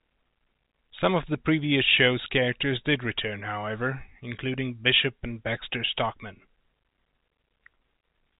Some of the previous shows characters did return, however, including Bishop and Baxter Stockman.